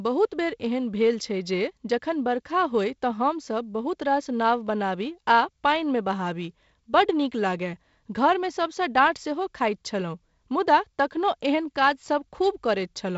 बहुत बेर एहन भेल छै जे जखन बरखा होय तँ हमसब बहुत रास नाव बनाबी आ पानिमे बहाबी, बड्ड नीक लागय, घरमे सबसँ डाँट सेहो खाइत छलहुँ मुदा तखनो एहन काजसब खूब करैत छलहुँ।